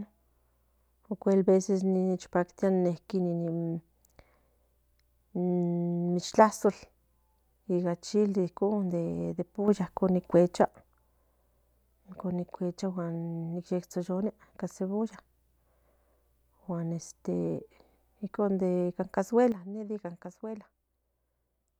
ocuel veces in mishclashok ica chile de pulla y con ni cuechua ni tsoyonia in cebolla nincon de in cascguela